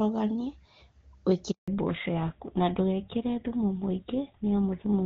ũkoroganie wĩkĩre mboco yaku, na ndũgekĩre thumu mũingĩ nĩ amu thumu